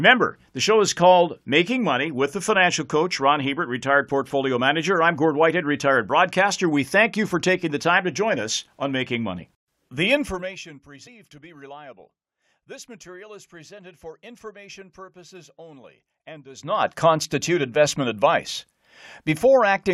Remember, the show is called Making Money with the Financial Coach, Ron Hebert, retired portfolio manager. I'm Gord Whitehead, retired broadcaster. We thank you for taking the time to join us on Making Money. The information presented believed to be reliable. This material is presented for information purposes only and does not constitute investment advice. Before acting